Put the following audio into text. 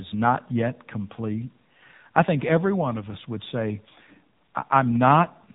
is not yet complete? I think every one of us would say, I'm not,